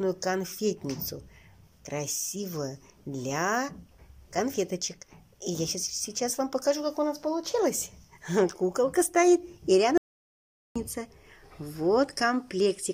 конфетницу, красивую, для конфеточек. И я сейчас, сейчас вам покажу, как у нас получилось. Куколка стоит, и рядом конфетница. Вот комплектик.